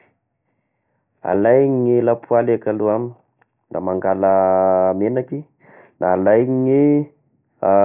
alaign'ny lapoaly eka aloha ah, da mangala megnaky, alagny